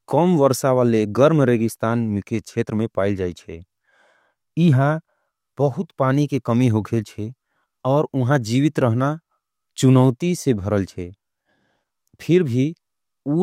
कम वर्सावाले गर्म रेगिस्तान के छेतर में पाल जाएच्छे। इहां बहुत पानी के कमी होगेल छे और उहां जीवित रहना चुनोती से भरल छे। फिर भी उट